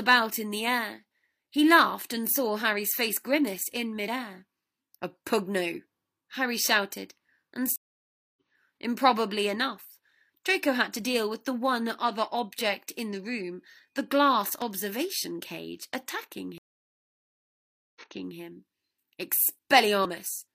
about in the air. He laughed and saw Harry's face grimace in mid-air. A pugno! Harry shouted, and improbably enough, Draco had to deal with the one other object in the room, the glass observation cage, attacking him. Expelliarmus!